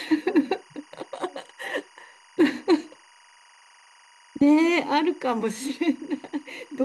ねえ、あるかもしれない。ど